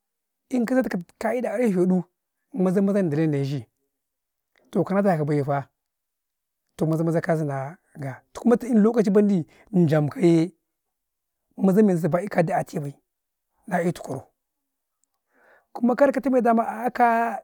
inka zantuka ka'ida ǩarfe fedu maza-maza Nnadala na ne ci, toh ka wata ka bay yee fa, toh ka wata ka bay yee fa, toh maza-maza ka zina gafaa, toh kumatu in lokaci benijam ka yee, mazan mai zaba cika a ci rai, na e tu kwarau, kuma kar kata mai da, ka